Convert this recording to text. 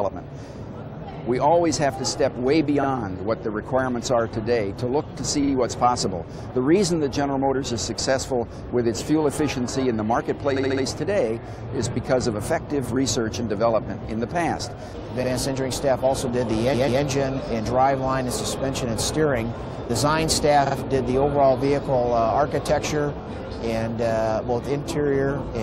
development. We always have to step way beyond what the requirements are today to look to see what's possible. The reason that General Motors is successful with its fuel efficiency in the marketplace today is because of effective research and development in the past. Advanced engineering staff also did the engine and driveline and suspension and steering. Design staff did the overall vehicle uh, architecture and uh, both interior